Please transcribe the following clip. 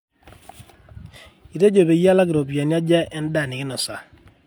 itejo peyie alak ropiyani aja endaa nikinosa